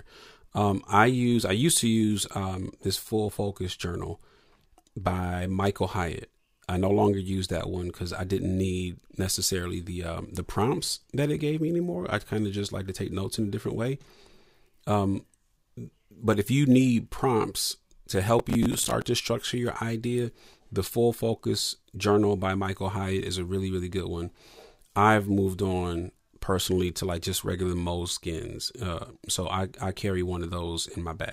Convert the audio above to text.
Um, I use I used to use um, this Full Focus journal by Michael Hyatt. I no longer use that one because I didn't need necessarily the um, the prompts that it gave me anymore. I kind of just like to take notes in a different way. Um, but if you need prompts to help you start to structure your idea, the Full Focus Journal by Michael Hyatt is a really really good one. I've moved on personally to like just regular moleskins. Uh, so I, I carry one of those in my bag.